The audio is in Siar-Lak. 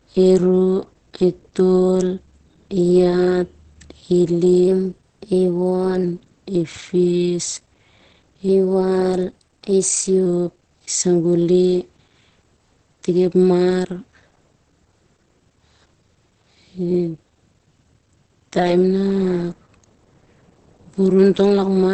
iruh, itol, ihat, ilim, iwon ifis, iwal. isiok. i tik ep mar. ep taem nah burun tong lakman